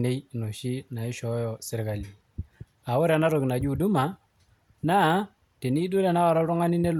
ainei enoshi naishoyo sirkali ore ena toki naaji uduma naa teniyieu oltung'ani nelo